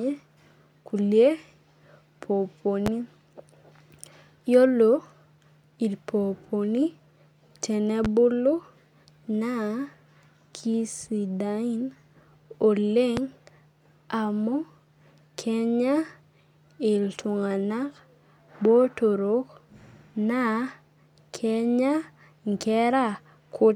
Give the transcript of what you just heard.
kulie poponi. Yiolo irpoponi tenebulu naa kisidai oleng' amu kenya iltung'ana botor naa kenya inkera